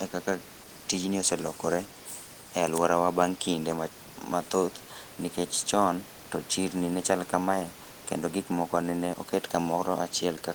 e kaka tijni ose lokore e aluorawa baang' kinde mathoth nikech to chirni ne chal kamae kendo gik moko ne oket kamoro achiel